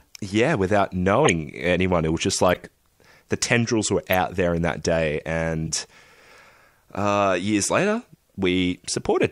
Yeah, without knowing anyone. It was just like the tendrils were out there in that day. And uh, years later, we supported